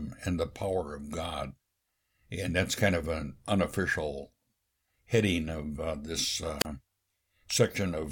and the power of God. And that's kind of an unofficial heading of uh, this uh, section of